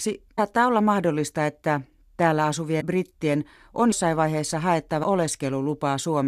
saattaa olla mahdollista, että täällä asuvien brittien on jossain vaiheessa haettava oleskelulupaa Suomessa